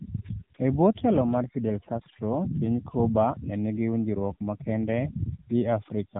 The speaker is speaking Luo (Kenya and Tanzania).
E bwo telo mar Fidel Castro, piny Cuba ne nigi winjruok makende gi Afrika.